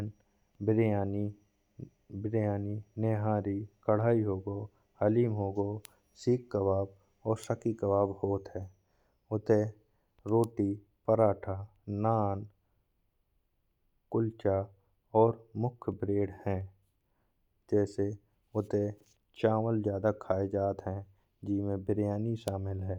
बिरयानी, निहारी, कड़ाही हों, हलीम, और सीख कबाब होते हैं। अलावा रोटी, पराठा, नान, कुलचा और मुख्य ब्रेड हैं। जैसे उधर चावल ज्यादा खाए जाते हैं। जिसमें बिरयानी शामिल है।